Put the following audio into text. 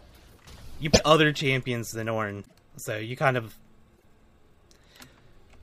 you other champions than Ornn. So you kind of